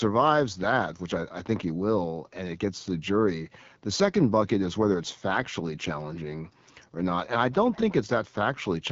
survives that, which I, I think he will, and it gets to the jury, the second bucket is whether it's factually challenging or not. And I don't think it's that factually